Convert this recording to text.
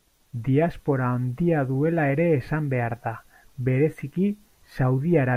Diaspora handia duela ere esan behar da, bereziki Saudi